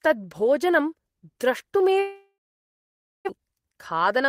तत् भोजनं द्रष्टुमेव खादनं